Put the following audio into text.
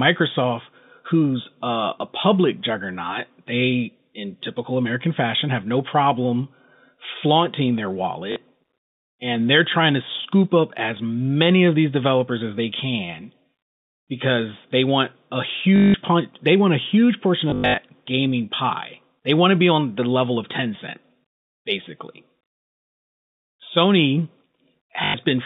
Microsoft, who's a, a public juggernaut. They, in typical American fashion, have no problem flaunting their wallet. And they're trying to scoop up as many of these developers as they can because they want a huge punch. They want a huge portion of that gaming pie. They want to be on the level of Tencent, basically. Sony has been